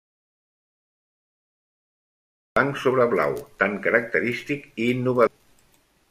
blanc sobre blau, tan característic i innovador.